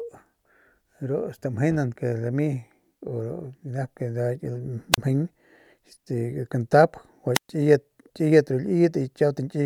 ru stamjinan ke lami ru nep ke nda lamjeng este biu kantap gua kiyet liyet y kiau tañkiy